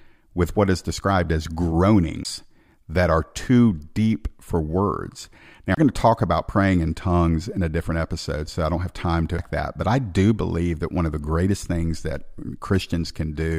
with what is described as groanings that are too deep for words. Now, going to talk about praying in tongues in a different episode, so I don't have time to that. But I do believe that one of the greatest things that Christians can do